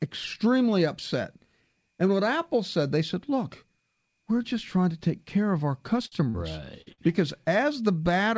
extremely upset and what Apple said, they said, look, we're just trying to take care of our customers. Right. Because as the